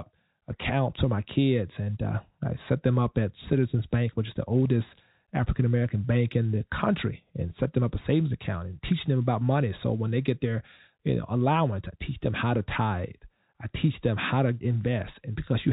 up accounts for my kids. And uh, I set them up at Citizens Bank, which is the oldest African American bank in the country, and set them up a savings account and teaching them about money. So when they get their you know, allowance, I teach them how to tithe. I teach them how to invest. And because you